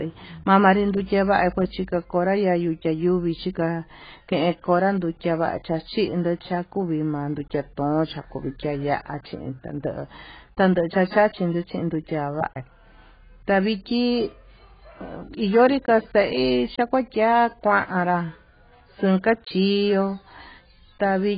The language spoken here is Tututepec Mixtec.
navan ndanduki va'a naken konrá iha uchayuvi chiká ken konra nduchia vachan chindó chaku vii mango chatonchiá, kuvika iha chachindo tanducha cha chachindo yava'a taviki inroyi kaxeí kukian kuanra xunkachió taviki